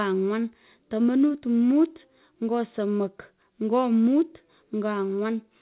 angwan, tamanut mut nyo somok ngo mut ngo angwan,